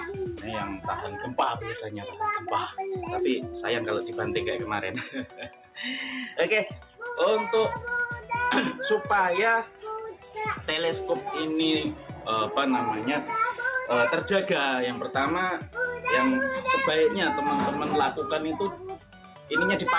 Ini yang tahan gempa biasanya tahan gempa. Tapi sayang kalau dibanting kayak kemarin. Oke, okay. untuk supaya teleskop ini apa namanya terjaga yang pertama yang sebaiknya teman-teman lakukan itu ininya